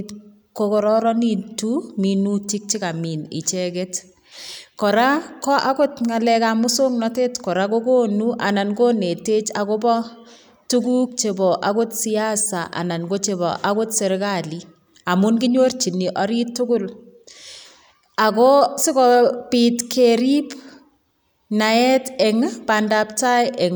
kokororonitu minutik chekamin icheget kora ko akot ng'alekab muswong'notet kora kokonu anan konetech akobo tukuk chebo akot siasa anan ko chebo akot serikali amun kinyorchini orit tugul ako sikobit kerip naet eng' bandaptai eng'